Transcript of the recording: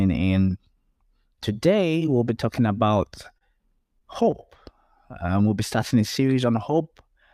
in. Today, we'll be talking about hope. Um, we'll be starting a series on hope,